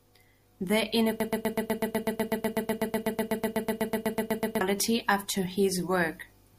The inequality inequality after his work.